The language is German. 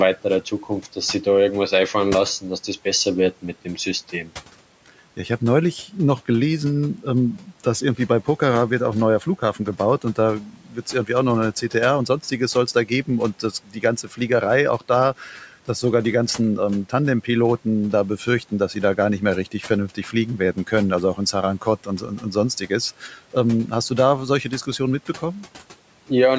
weiterer Zukunft, dass sie da irgendwas einfallen lassen, dass das besser wird mit dem System. Ja, ich habe neulich noch gelesen, ähm, dass irgendwie bei Pokhara wird auch ein neuer Flughafen gebaut und da wird es irgendwie auch noch eine CTR und sonstiges soll es da geben und das, die ganze Fliegerei auch da, dass sogar die ganzen ähm, Tandempiloten da befürchten, dass sie da gar nicht mehr richtig vernünftig fliegen werden können, also auch in Sarankot und, und, und sonstiges. Ähm, hast du da solche Diskussionen mitbekommen? Ja,